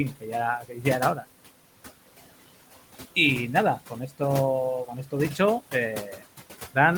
que ya, que ya era hora. Y nada, con esto, con esto dicho... Eh, Fran,